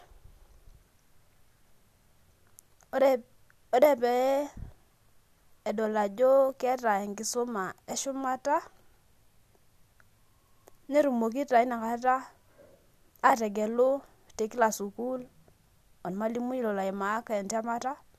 ore pee pedol ajo keeta enkisuma eshumata netumoki na inakata ategelu tekila sukul ormalimui loloai mark entemata